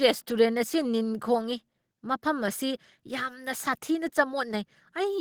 restaurant ꯑꯁꯤ ꯅꯤꯟꯈꯣꯡꯏ, ꯃꯐꯝ ꯑꯁꯤ ꯌꯥꯝꯅ ꯁꯥꯊꯤꯅ ꯆꯃꯣꯠꯅꯩ, ꯑꯩ